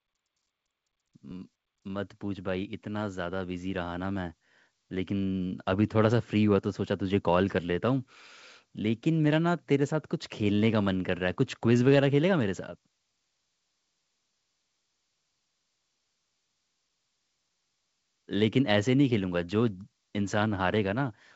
म- मत पूछ भाई इतना ज़्यादा बिजी रहा ना मैं लेकिन अभी थोड़ा सा फ्री हुआ तो सोचा तुझे कॉल कर लेता हूँ लेकिन मेरा ना तेरे साथ कुछ खेलने का मन कर रहा है कुछ क्विज वगैरह खेलेगा मेरे साथ लेकिन ऐसे नहीं खेलूंगा जो इंसान हारेगा ना